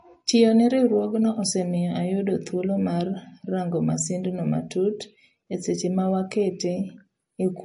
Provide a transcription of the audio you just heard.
Tiyo ne riwruogno osemiyo ayudo thuolo mar rango masindno matut eseche mawakete